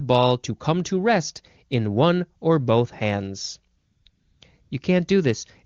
ball to come to rest in one or both hands. You can't do this.